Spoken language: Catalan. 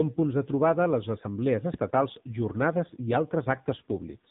Són punts de trobada les Assemblees Estatals, jornades i altres actes públics.